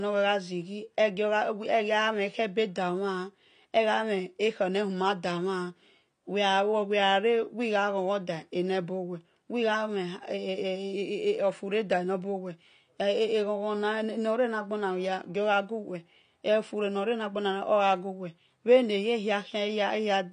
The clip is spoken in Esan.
zighi egha mhe kho e beh da-omhan egha mhe ekho ne khuma-da o mhan wi gha mhe ofure da ibowa egho-gho no renagbonahia gio ghaguweh ofure nore nagbona hia gio gha guwel